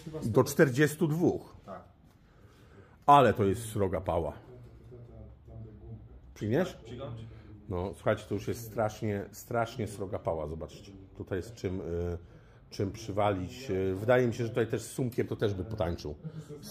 chyba do 42. Tak. Ale to jest sroga pała. Przyjmiesz? No słuchajcie, to już jest strasznie, strasznie sroga pała, zobaczcie. Tutaj jest czym... E, czym przywalić. E, wydaje mi się, że tutaj też z Sumkiem to też by potańczył. Z